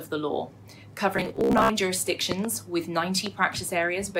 of the law, covering all nine jurisdictions with 90 practice areas,